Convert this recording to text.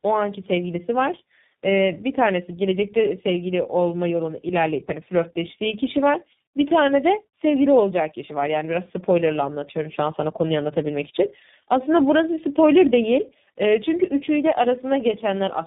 o anki sevgilisi var. E, bir tanesi gelecekte sevgili olma yolunu ilerleyip hani flörtleştiği kişi var. Bir tane de sevgili olacağı kişi var. Yani biraz spoilerla anlatıyorum şu an sana konuyu anlatabilmek için. Aslında burası spoiler değil. E, çünkü üçüyle arasında geçenler